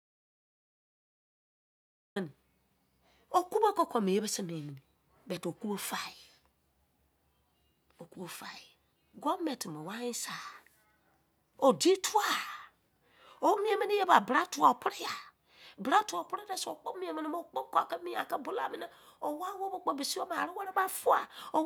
mẹnẹ okubo ke mẹ iye b sẹ mien mene but okubo fa e gobernment wẹrẹ answer odi tuwo o mien mẹnẹ iye bọ bra tuwa wọ pre a? Bra tuwa wo pre sẹ wo kpo kọ ke miẹn ko bulọu munẹ wọ wowạbọ kpo bisẹ yọụ arẹ wẹrẹ ba fuwa